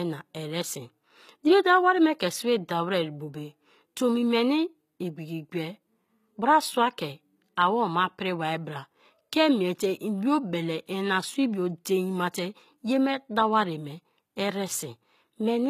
na eresi diri dawo wari me ke sibida were bobe tomi weni igbiki gbe brasia ke awoma pri ma-a bra ke miete ibio bele, inasibio dein ma te ye me dawo ye me eresi meni